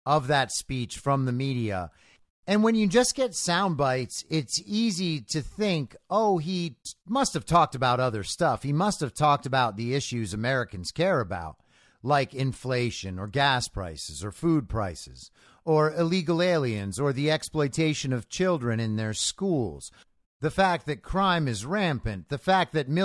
of that speech from the media. And when you just get sound bites, it's easy to think, oh, he must have talked about other stuff. He must have talked about the issues Americans care about, like inflation or gas prices or food prices or illegal aliens or the exploitation of children in their schools the fact that crime is rampant, the fact that